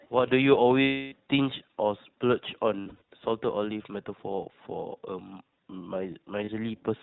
what did you always stinge or splurge on salty olive metaphor for a mi~ misery person